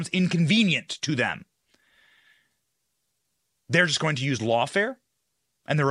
inconvenient to them. They're just going to use lawfare and their